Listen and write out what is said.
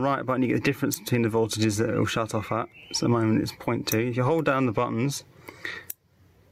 right button you get the difference between the voltages that it will shut off at. So at the moment it's 0.2. If you hold down the buttons,